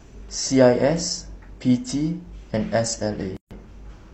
C I S P T and S L A